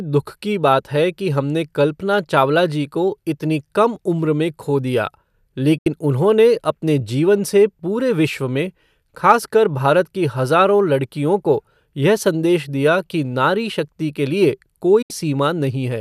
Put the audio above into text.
दुःख की बात है कि हमने कल्पना चावला जी को इतनी कम उम्र में खो दिया लेकिन उन्होंने अपने जीवन से पूरे विश्व में, ख़ासकर भारत की हज़ारों लड़कियों को, यह संदेश दिया कि नारी शक्ति के लिए कोई सीमा नहीं है।